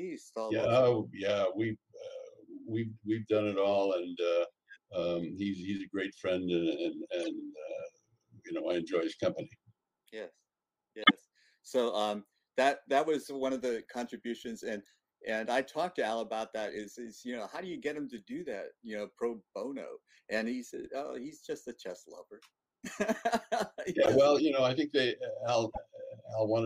East. yeah, oh, yeah, we uh, we've we've done it all, and uh, um, he's he's a great friend, and and, and uh, you know I enjoy his company. Yes, yes. So um, that that was one of the contributions, and and I talked to Al about that. Is is you know how do you get him to do that? You know, pro bono, and he said, oh, he's just a chess lover. yeah, well, you know, I think they Al Al wanted